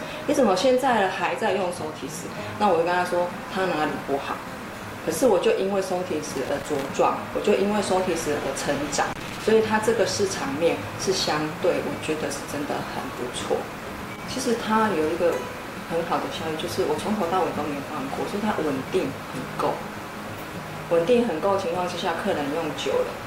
你怎么现在还在用收提式？那我就跟他说，他哪里不好？可是我就因为松体师而茁壮，我就因为松体师而成长，所以它这个市场面是相对，我觉得是真的很不错。其实它有一个很好的效益，就是我从头到尾都没有过，所以它稳定很够。稳定很够情况之下，客人用久了，